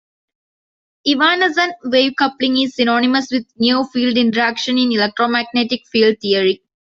Evanescent-wave coupling is synonymous with near field interaction in electromagnetic field theory.